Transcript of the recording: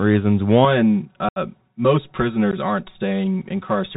reasons. One, uh, most prisoners aren't staying incarcerated